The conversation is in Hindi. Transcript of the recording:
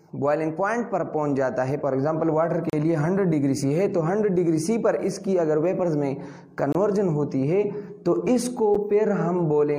बॉइलिंग पॉइंट पर पहुंच जाता है फॉर एग्जांपल वाटर के लिए 100 डिग्री सी है तो 100 डिग्री सी पर इसकी अगर वेपर्स में कन्वर्जन होती है तो इसको फिर हम